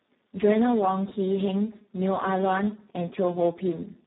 Joanna Wong Quee Heng Neo Ah Luan and Teo Ho Pin